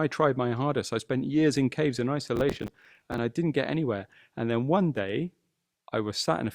I tried my hardest. I spent years in caves in isolation and I didn't get anywhere. And then one day I was sat in a